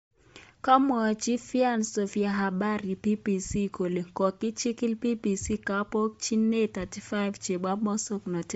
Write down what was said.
Komwachi vyanso vya habari BBC kole kochigili BBC kabokchinet 35 chebo mosoknotet